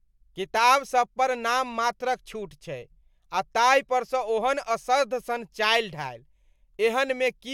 किताबसब पर नाममात्रक छूट छै आ ताहिपरसँ ओहन असर्ध सन चालि ढालि, एहनमे की